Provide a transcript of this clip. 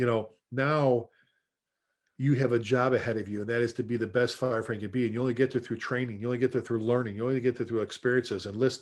know, now you have a job ahead of you, and that is to be the best firefighter you can be. And you only get there through training, you only get there through learning, you only get there through experiences and listening